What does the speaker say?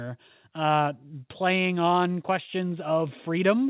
uh, playing on questions of freedom